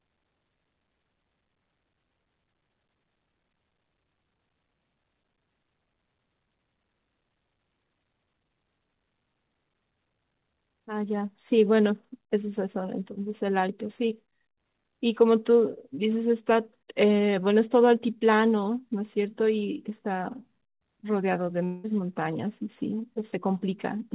Ah, ya. Sí, bueno, esa es la zona, entonces el alto, sí. Y como tú dices, está, eh, bueno, es todo altiplano, ¿no es cierto? Y está rodeado de muchas montañas y sí, pues se complica. Y